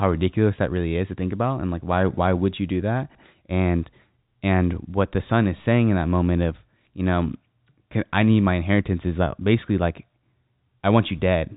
how ridiculous that really is to think about, and like why why would you do that? And and what the son is saying in that moment of you know I need my inheritance is that basically like I want you dead.